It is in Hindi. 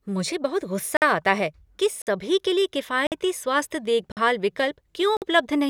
मैं बहुत गुस्सा आता है कि सभी के लिए किफ़ायती स्वास्थ्य देखभाल विकल्प क्यों उपलब्ध नहीं